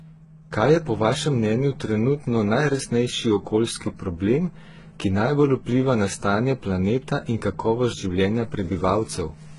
Kaj je po vašem mnenju trenutno najresnejši okoljski problem, ki najbolj vpliva na stanje planeta in kakovost življenja prebivalcev?